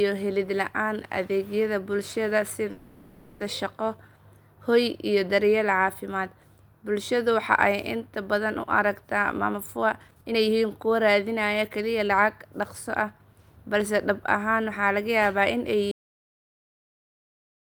iyo helid la’aan adeegyada bulshada sida shaqo, hoy iyo daryeel caafimaad. Bulshadu waxa ay inta badan u aragtaa mama Fya iney yihiin kuwo raadinaya kaliya lacag dhaqso ah balse dhab ahaan waxaa laga yaabaa in ay